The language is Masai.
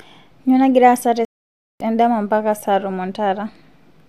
nyoo nagira aasa te endama mpaka saa tomon taata